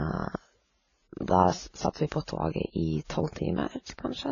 Da s satt vi på toget i tolv timer, kanskje